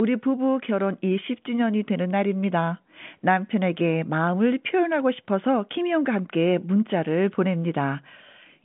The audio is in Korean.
우리 부부 결혼 20주년이 되는 날입니다. 남편에게 마음을 표현하고 싶어서 김희영과 함께 문자를 보냅니다.